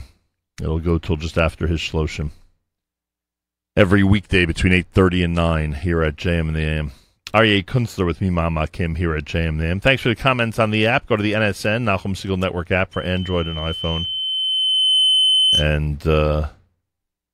It'll go till just after his shloshim. Every weekday between 8.30 and 9 here at JM in the AM. Aryeh Kunstler with me, Mama Kim, here at JM in the AM. Thanks for the comments on the app. Go to the NSN, Nachum Segal Network app for Android and iPhone and uh,